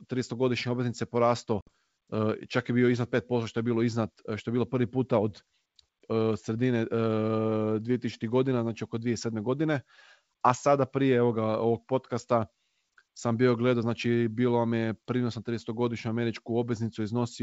300-godišnje obveznice porastao e, čak je bio iznad 5% što je bilo iznad e, što je bilo prvi puta od sredine 2000 godina, znači oko 2007. godine, a sada prije ovoga, ovog podcasta sam bio gledao, znači bilo vam je prinos na 300-godišnju američku obveznicu iznosio